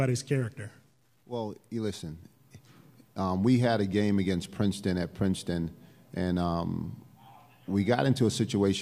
his character? Well, you listen. Um, we had a game against Princeton at Princeton, and um, we got into a situation